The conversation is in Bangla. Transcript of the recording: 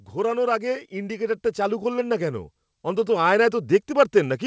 ঘোরানোর আগে ইনডিকেটরটা চালু করলেন না কেন? অন্তত আয়নায় তো দেখতে পারতেন নাকি!